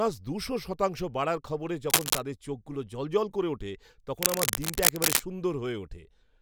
দুশো শতাংশ বাড়ার খবরে যখন তাদের চোখগুলো জ্বলজ্বল করে ওঠে, তখন আমার দিনটা একেবারে সুন্দর হয়ে ওঠে।